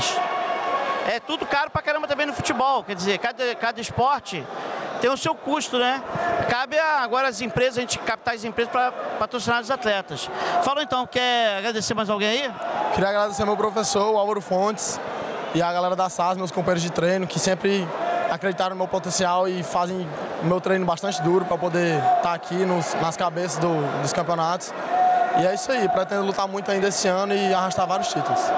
É tudo caro pra caramba também no futebol. Quer dizer, cada, cada esporte tem o seu custo, né? Cabe agora as empresas, a gente captar as empresas para patrocinar os atletas. Falou então, quer agradecer mais alguém aí? Queria agradecer meu professor, Álvaro Fontes, e a galera da SAS, meus companheiros de treino, que sempre acreditaram no meu potencial e fazem o meu treino bastante duro para poder estar tá aqui nos, nas cabeças do, dos campeonatos. E é isso aí, pretendo lutar muito ainda esse ano e arrastar vários títulos.